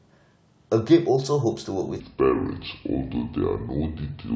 Agape also hopes to work with parents although there are no details